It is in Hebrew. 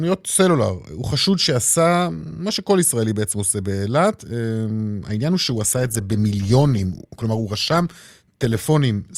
חנויות סלולר, הוא חשוד שעשה מה שכל ישראלי בעצם עושה באילת. אה, העניין הוא שהוא עשה את זה במיליונים, כלומר הוא רשם טלפונים